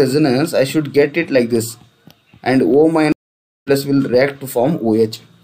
resonance I should get it like this and O minus plus will react to form OH